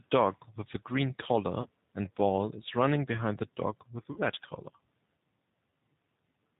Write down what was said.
dog with the green collar and ball is running behind the dog with the red collar